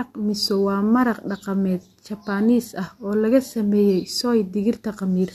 Miso waa maraq dhaqameed Japanese ah oo laga sameeyay soy digirta khamiirsan.